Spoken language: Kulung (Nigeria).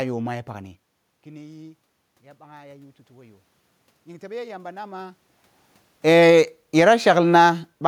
yo ma pagni kini yi ya bagha ya yu tutuh woh yo nying tebo yamba na mah yata shaglina